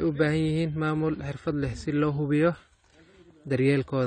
u baahan yihiin maamul xirfad leh si loo hubiyo daryeelkooda.